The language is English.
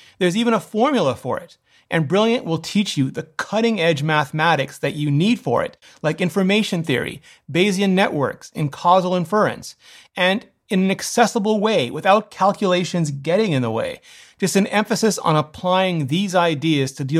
There's even a formula for it. And Brilliant will teach you the cutting edge mathematics that you need for it, like information theory, Bayesian networks, and causal inference. And in an accessible way without calculations getting in the way. Just an emphasis on applying these ideas to deal